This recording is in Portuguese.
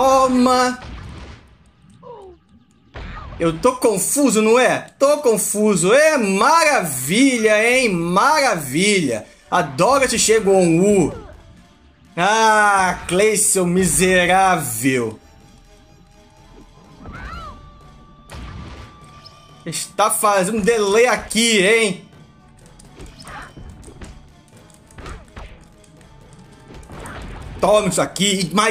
toma! Eu tô confuso, não é? Tô confuso. É maravilha, hein? Maravilha. Adora te chegar um U. Ah, Clay, miserável. Está fazendo um delay aqui, hein? Toma isso aqui mais